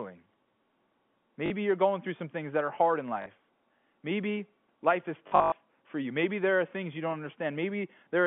Maybe you're going through some things that are hard in life. Maybe life is tough for you. Maybe there are things you don't understand. Maybe there